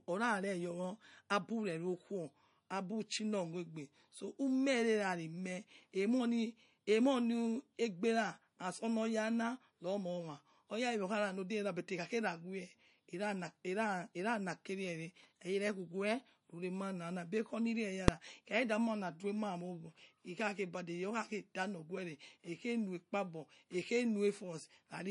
era regowo abure rokhuo abuchinor meigbe umere rarimeh emoni emoni egbe ra as aniyanaromo ma oyawewe okharan ode era but ekhakherawe erana kherere erekhuwe remanara nabi ekho niri eyara ikada runa due emamoi obo ikhakhe bade ekha khedanor guere ekhenoikpa bor ekhenoi farce